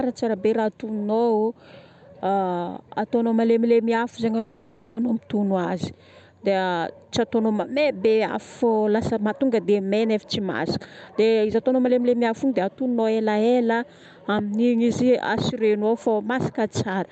tsara be raha tonònao, ataonao malemilemy afo zegny anao mitono azy. Dia tsy ataonao mave- be afo fô lasa mahatonga dia may nefa tsy masaka. Dia izy ataonao malemilemy afo io dia atononao elaela, amin'igny izy assurenao fa ho masaka tsara.